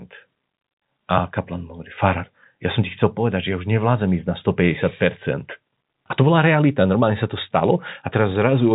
A kaplán mu hovorí, farár, ja som ti chcel povedať, že ja už nevládzem ísť na 150%. A to bola realita, normálne sa to stalo a teraz zrazu